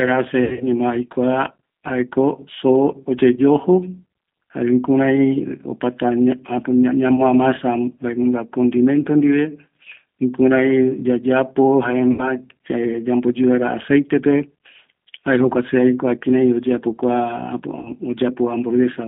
vaera se jaeñoma aikua, jaeko soo oyeyojo, jare jukurai opata ñamoamasa mbanunga condimento ndive, jukurai yayapo jaema yamboyɨ vaera aceitepe, jae jokua se aikua kirai oyeapo kua amburguesava